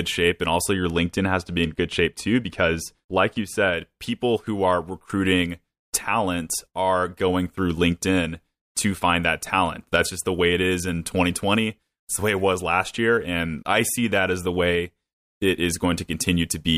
shape and also your LinkedIn has to be in good shape too because like you said, people who are recruiting talent are going through LinkedIn to find that talent. That's just the way it is in 2020. It's the way it was last year and I see that as the way it is going to continue to be